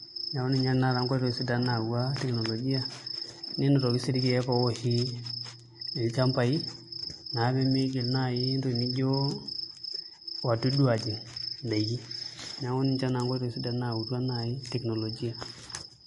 neeku ninye taa enkoitoi sidan nayaua teknolojia nitobirr sii irkeek ooshi ilchambai naa pee migil nai intokitin nijio wadudu aajing' indaiki neeku ninche naa nkoitoi sidan naayautua naai teknolojia.